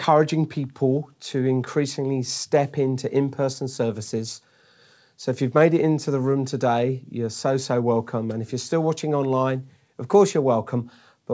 encouraging people to increasingly step into in person services. So if you've made it into the room today, you're so, so welcome. And if you're still watching online, of course you're welcome.